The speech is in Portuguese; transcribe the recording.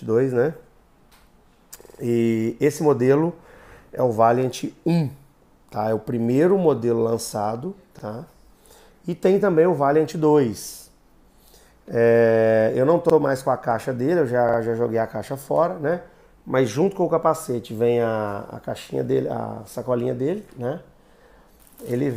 né? E esse modelo é o Valiant 1, tá? É o primeiro modelo lançado, tá? E tem também o Valiant 2. É, eu não tô mais com a caixa dele, eu já, já joguei a caixa fora, né? Mas junto com o capacete vem a, a caixinha dele, a sacolinha dele, né? Ele